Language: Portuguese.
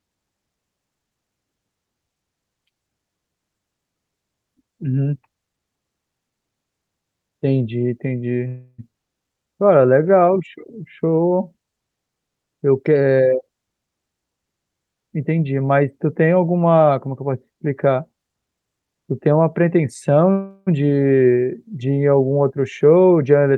uhum. Entendi, entendi. Cara, legal, show. show. Eu quero. Entendi, mas tu tem alguma, como que eu posso te explicar? Tu tem uma pretensão de, de ir a algum outro show, de ele-